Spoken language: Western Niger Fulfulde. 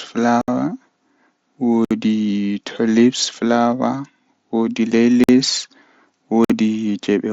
feere kolekole don dilla haa dow mayo kombuwal kenan don dilla sei ndiyam manga